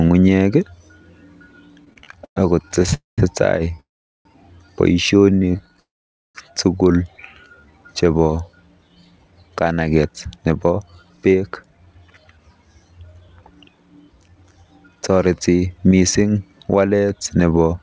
ng'ng'unyek agotesetai bosionikk tuugl chebo kanaget nebo beek. Toreti mising walet nebo